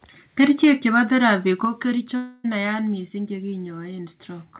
Kerichek chebo therapy ko kerichot nenayat missing nekinyoen stroke